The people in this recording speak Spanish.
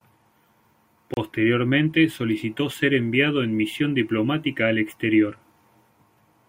Posteriormente solicitó ser enviado en misión diplomática al exterior.